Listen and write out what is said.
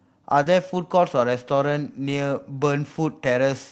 are there food courts or restaurant near Burnfoot Terrace